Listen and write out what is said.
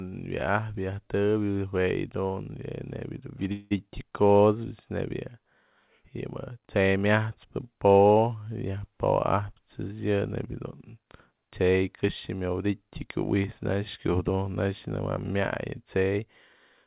wyabjyë yajtëbyë jue yë dun nebya dun wyëdytyë ko'ots nebia yë yë mëjk tsë'ëy myat'spë po'o nyaj po'o ajpyë ejt's yë nebya jadun tsë'ëy këxë myawyëdytyë kyuwi'ijt's naxë kyujudu'uj naxë ma myayën tsë'ëy